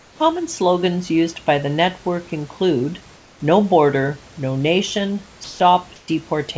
Common slogans used by the Network include; No Border, No Nation, Stop